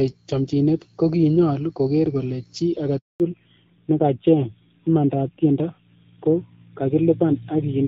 chomchinet kokinyolu koger kole chi agetugul nekacheng imandab tiendo ko kakilipan ak kiinde